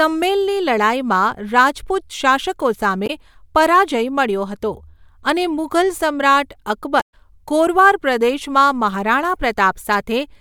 સમ્મેલની લડાઈમાં રાજપૂત શાસકો સામે પરાજ્ય મળ્યો હતો અને મુઘલ સમ્રાટ અકબર ગોરવાર પ્રદેશમાં મહારાણા પ્રતાપ સાથે